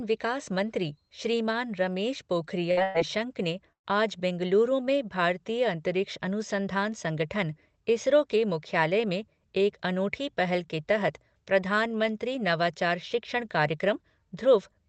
विकास मंत्री, श्रीमान रमेश पोखरियाल निशंक ने आज बेंगलुरु में भारतीय अंतरिक्ष अनुसंधान संगठन, इसरो के मुख्यालय में एक अनूठी पहल के तहत प्रधानमंत्री नवाचार शिक्षण कार्यक्रम, ध्रुव